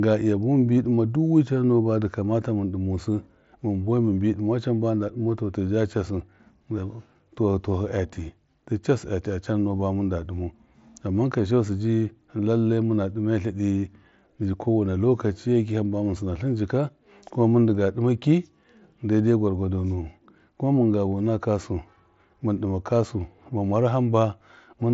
Mɨnga lya buwɨn bi dɨma duwi cananɔ badɨ kamata mɨn dɨmusɨ mɨn buwai mɨnbi dɨmau, tɔ tɨja cassɨ, tuwahɨ-tuwahɨ a ti cass a ti a cananɔ bamɨnda dɨmau amman karsheyusɨ ji lallai mɨna dɨma tladi ji kɔwena lɔkaciye ki hamba mɨn sɨna tlɨn jika kuma mɨndɨ ga dɨma ki dai dai gwargwade nuwɨn kuma mɨnga buna kasu mɨn dɨma kasu mɨn mara hamba mɨn